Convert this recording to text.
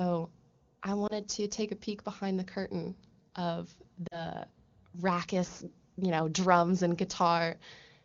so I wanted to take a peek behind the curtain of the raucous, you know, drums and guitar